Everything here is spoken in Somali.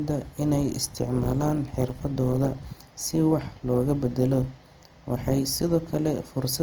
inay isticmaalaan xirfadooda si wax loogu beddelo. Waxay sidoo kale fursad